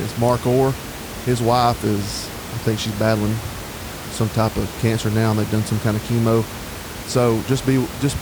it's Mark Orr. His wife is, I think she's battling some type of cancer now, and they've done some kind of chemo. So just be just